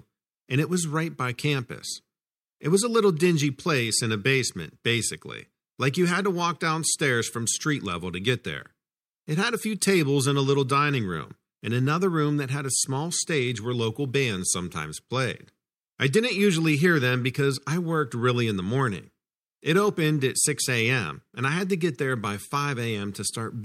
and it was right by campus. It was a little dingy place in a basement, basically, like you had to walk downstairs from street level to get there. It had a few tables and a little dining room, and another room that had a small stage where local bands sometimes played. I didn't usually hear them because I worked really in the morning. It opened at 6 a.m., and I had to get there by 5 a.m. to start